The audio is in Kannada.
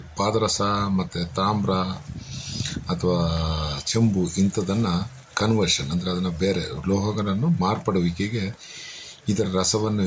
ಪಾದರಸ ಮತ್ತು ತಾಮ್ರ ಅಥವಾ ಚೆಂಬು ಇಂಥದನ್ನು ಕನ್ವರ್ಷನ್ ಅಂದರೆ ಅದನ್ನು ಬೇರೆ ಲೋಹಗಳನ್ನು ಮಾರ್ಪಡುವಿಕೆಗೆ ಇದರ ರಸವನ್ನು